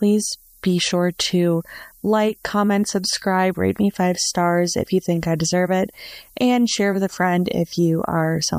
please be sure to like, comment, subscribe, rate me five stars if you think I deserve it, and share with a friend if you are so